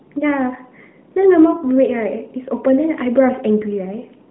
ya then the mouth red right is open then the eyebrow is angry right